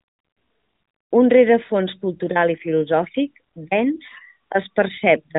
Un rerefons cultural i filosòfic dens es percep